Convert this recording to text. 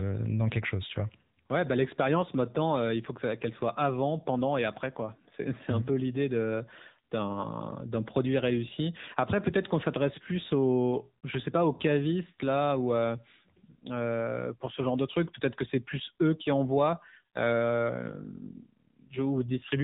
dans quelque chose, tu vois. Ouais, bah, l'expérience maintenant, euh, il faut qu'elle soit avant, pendant et après. quoi. C'est un mmh. peu l'idée de, d'un produit réussi. Après, peut-être qu'on s'adresse plus aux, je sais pas, aux cavistes là ou euh, euh, pour ce genre de truc. Peut-être que c'est plus eux qui envoient ou distributeurs,